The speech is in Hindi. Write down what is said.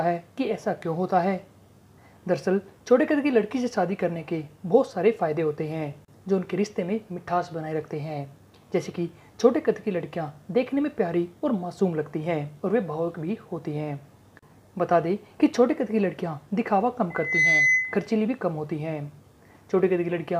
है कि ऐसा क्यों होता है दरअसल छोटे कद की लड़की से शादी करने के बहुत सारे फायदे होते हैं जो उनके रिश्ते में मिठास बनाए रखते हैं जैसे कि छोटे कद की लड़कियां देखने में प्यारी और मासूम लगती हैं और वे भावुक भी होती हैं बता दें कि छोटे कद की लड़कियां दिखावा कम करती हैं खर्चीली भी कम होती हैं छोटे कद की लड़कियां